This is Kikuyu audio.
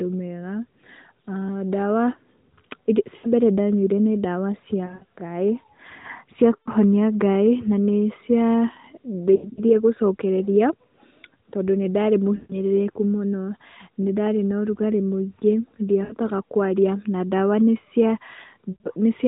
mega, ndawa cia mbere ndanyuire nĩ ndawa cia ngaĩ, ciakũhonia ngaĩ, na nĩciandeithirie gũcokereria, tondũ nĩ ndarĩ mũhinyĩrĩrĩku mũno, nĩ ndarĩ na ũrugarĩ mũingĩ, ndiahotaga kwaria, na ndawa